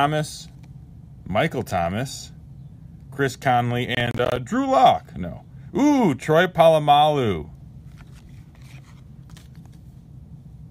Thomas, Michael Thomas, Chris Conley, and uh, Drew Lock. No. Ooh, Troy Polamalu.